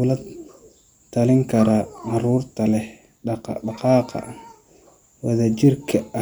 talin karaa carruurta leh dhaqdhaqaaqa wadajirka